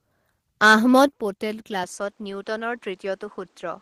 আহমদ পোটেল ক্লাছত নিউটনৰ তৃতীয়টো সূ্ত্ৰ